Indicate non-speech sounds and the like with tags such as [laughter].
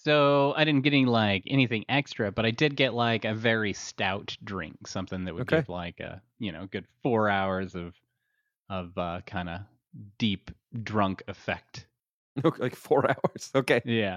So I didn't get any like anything extra, but I did get like a very stout drink, something that would okay. give like a you know good four hours of of uh, kind of deep drunk effect. [laughs] like four [laughs] hours. Okay. Yeah.